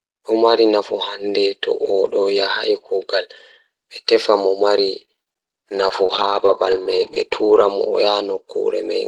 Ko fiyaangu ngal, sabu fur waawi hokkude teddungal e nguurndam, ko teddungal e rewɓe kadi. Kadi, fur ngoodi njifti